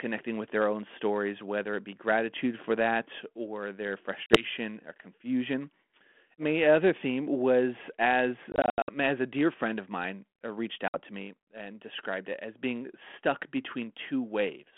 connecting with their own stories, whether it be gratitude for that or their frustration or confusion. My other theme was as uh, as a dear friend of mine uh, reached out to me and described it as being stuck between two waves,